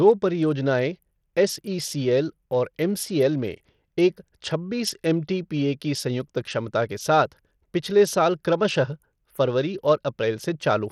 परियोजनाएं एसईसीएल और एमसीएल में एक एक छब्बीस एमटीपीए की संयुक्त क्षमता के साथ पिछले साल क्रमशः फरवरी और अप्रैल से चालू